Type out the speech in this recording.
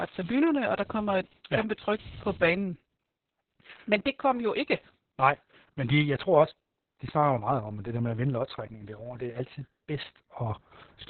tribunerne, og der kommer et ja. kæmpe tryk på banen. Men det kom jo ikke. Nej, men de, jeg tror også, de snakker jo meget om, det der med at vinde lodtrækningen derovre, det er altid bedst at stå